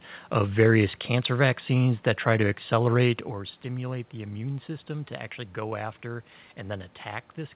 of various cancer vaccines that try to accelerate or stimulate the immune system to actually go after and then attack this